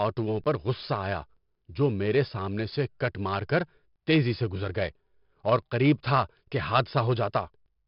آٹوؤں پر غصہ آیا جو میرے سامنے سے کٹ مار کر تیزی سے گزر گئے اور قریب تھا کہ حادثہ ہو جاتا۔